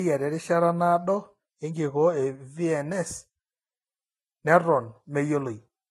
erishata naado enkikoo e VNS neton meyioloi.